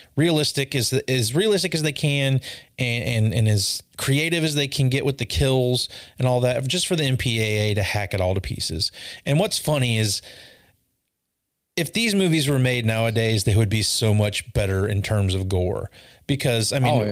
realistic as as realistic as they can and and, and as creative as they can get with the kills and all that just for the MPAA to hack it all to pieces and what's funny is if these movies were made nowadays, they would be so much better in terms of gore because I mean, oh, yeah.